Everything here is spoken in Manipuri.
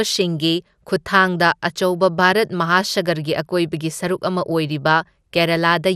ꯂꯂꯣꯟꯕꯁꯤꯡꯒꯤ ꯈꯨꯠꯊꯥꯡꯗ ꯑꯆꯧꯕ ꯚꯥꯔꯠ ꯃꯍꯥꯁꯥꯒꯔꯒꯤ ꯑꯀꯣꯏꯕꯒꯤ ꯁꯔꯨꯛ ꯑꯃ ꯑꯣꯏꯔꯤꯕ ꯀꯦꯔꯥꯂꯥꯗ